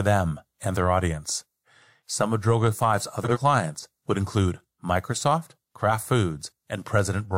them and their audience. Some of Droga 5's other clients would include Microsoft, Kraft Foods, and President